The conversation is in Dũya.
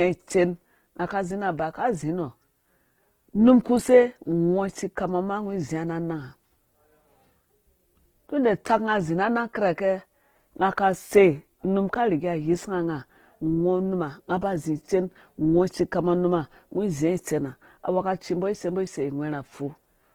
itsen nga ka zi na ba ka zi nɔ num ku sei ngɔ tiskam ngɔ ma ngɔ zi ngɔ na nangha tunde tsak mum zi na nang kirhake nga sei num ka riga yisu nga nga ngɔ numa nga ba zi itsen ngɔ tsikam ngo zi ngɔ tsen ha angwhekaci ngɔ numa ai sei mbɔ inghwerha fu